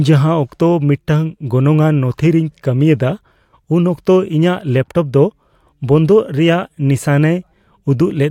ᱡᱟᱦᱟᱸ ᱚᱠᱛᱚ ᱢᱤᱫᱴᱟᱝ ᱜᱚᱱᱚᱝᱟᱱ ᱱᱚᱛᱷᱤᱨᱮᱧ ᱠᱟᱹᱢᱤ ᱮᱫᱟ ᱩᱱ ᱚᱠᱛᱚ ᱤᱧᱟᱹᱜ ᱞᱮᱯᱴᱚᱯ ᱫᱚ ᱵᱚᱱᱫᱚᱜ ᱨᱮᱭᱟᱜ ᱱᱤᱥᱟᱹᱱᱮ ᱩᱫᱩᱜ ᱞᱮᱫ